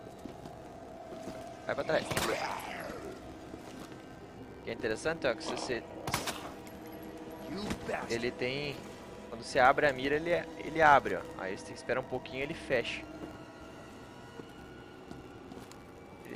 Vai pra trás que é interessante, ó, que se você... Ele tem... Quando você abre a mira, ele, é- ele abre, ó. Aí você tem que esperar um pouquinho ele fecha.